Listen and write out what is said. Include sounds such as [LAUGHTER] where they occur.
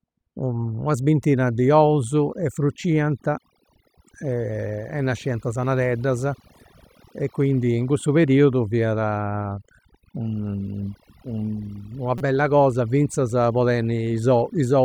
una bintina di ous e fruciant e nasciant is anadeddas e quindi in cussu periudu fiat [HESITATION] una bella cosa finzas po tenni is ous, is ous